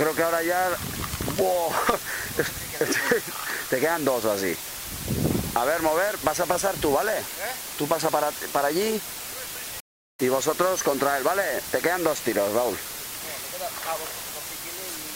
creo que ahora ya... Te quedan dos o así. A ver, mover. Vas a pasar tú, ¿vale? ¿Eh? Tú pasa para, para allí. Y vosotros contra él, ¿vale? Te quedan dos tiros, Raúl. Ah, bueno, pues tiene y